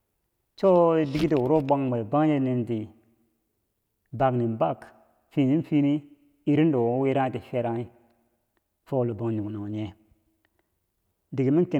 cho dikero wo bwang bwebangjinghe nenti bakni bak- fini finii iri don wo wiranghe ti fiyaranghe wi fo lohlangbanghe nawanye dikero ma ken